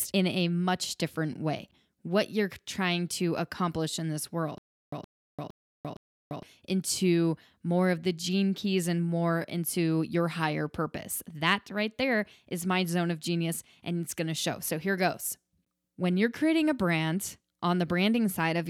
in a much different way what you're trying to accomplish in this world. into more of the gene keys and more into your higher purpose. That right there is my zone of genius and it's going to show. So here goes. When you're creating a brand, on the branding side of